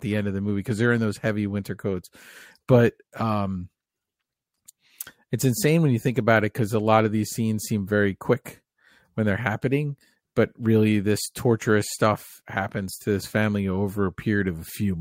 the end of the movie because they're in those heavy winter coats, but um, it's insane when you think about it because a lot of these scenes seem very quick when they're happening but really this torturous stuff happens to this family over a period of a few